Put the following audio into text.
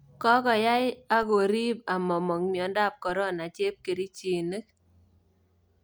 Kokoyai ak koriib amamong myondab corona cheebkerichiinik